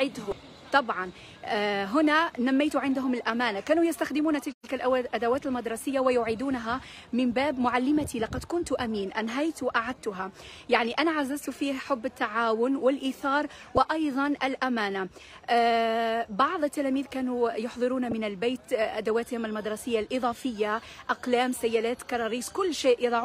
أعده طبعا آه، هنا نميت عندهم الأمانة كانوا يستخدمون تلك الأدوات المدرسية ويعيدونها من باب معلمتي لقد كنت أمين أنهيت وأعدتها يعني أنا عززت فيه حب التعاون والإيثار وأيضا الأمانة آه، بعض التلاميذ كانوا يحضرون من البيت آه، أدواتهم المدرسية الإضافية أقلام سيالات كراريس كل شيء